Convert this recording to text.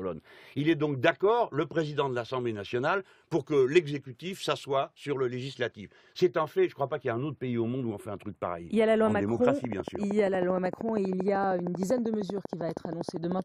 Il est donc d'accord, le président de l'Assemblée nationale, pour que l'exécutif s'assoie sur le législatif. C'est un fait, je ne crois pas qu'il y ait un autre pays au monde où on fait un truc pareil. Il y a la loi Macron, Il y a la loi Macron et il y a une dizaine de mesures qui va être annoncées demain